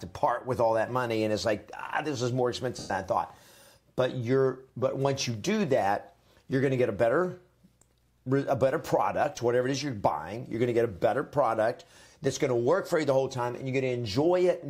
to part with all that money, and it's like, ah, this is more expensive than I thought. But you're but once you do that, you're going to get a better a better product, whatever it is you're buying, you're going to get a better product that's going to work for you the whole time and you're going to enjoy it